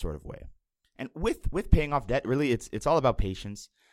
sort of way. And with with paying off debt, really, it's it's all about patience.